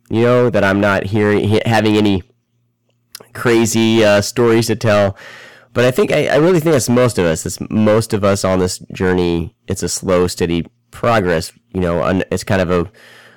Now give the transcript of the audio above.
You know that I'm not hearing having any crazy uh, stories to tell. But I think I, I really think that's most of us. It's most of us on this journey. It's a slow, steady progress. You know, and it's kind of a